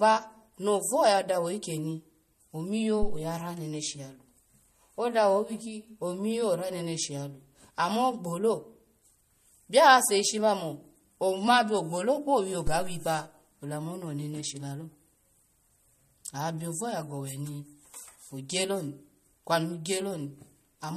ba, no ba ya dawo ikyeni omiyo oya ra neneshi yalu, odawo owiki omiyo oyara neneshi yolu amo gbolo, biose shishini mo omo biogbolo kwo wi oga wipa olamuhoni woneneshi lala, oya biova yagowe ni ogya loni kwo nu gya loni ama